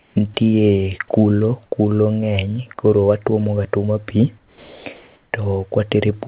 nitie kulo, kulo ng'eny koro watuomo ga atuoma pii to kawatero e